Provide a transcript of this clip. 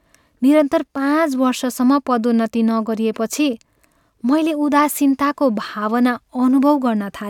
निरन्तर पाँच वर्षसम्म पदोन्नती नगरिएपछि मैले उदासीनताको भावना अनुभव गर्न थालेँ।